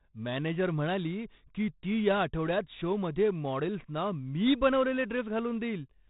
manager म्हणाली की ती या आठवड्यात शोमध्ये मॉडेल्सना मी बनवलेले ड्रेस घालून देईल,